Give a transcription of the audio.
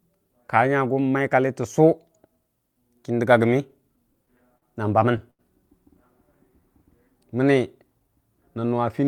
ka nyagu n'wa kallə təssu kaku bamən mənni nəng nuwa fəni